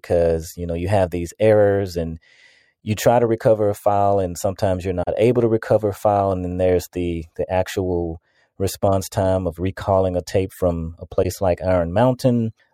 because you know you have these errors and you try to recover a file and sometimes you're not able to recover a file and then there's the the actual response time of recalling a tape from a place like iron mountain